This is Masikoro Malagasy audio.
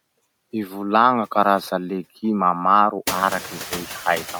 Mivolagna karaza leguma maro araky zay hainao.